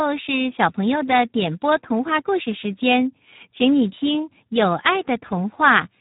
是小朋友的点播童话故事时间，请你听《有爱的童话》《